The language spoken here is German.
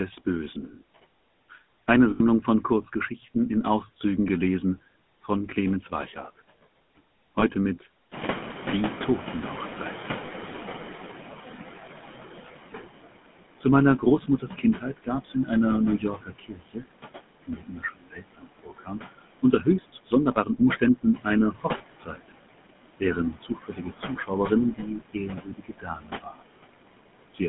des Bösen. Eine Sammlung von Kurzgeschichten in Auszügen gelesen von Clemens Weichert. Heute mit Die Totenhochzeit. Zu meiner Großmutters Kindheit gab's in einer New Yorker Kirche, die mir immer schon seltsam vorkam, unter höchst sonderbaren Umständen eine Hochzeit, deren zufällige Zuschauerin die ehrwürdige Dame war – Sie